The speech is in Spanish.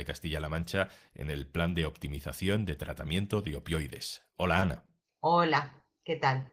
Castilla-La Mancha en el plan de optimización de tratamiento de opioides. Hola Ana. Hola, ¿qué tal?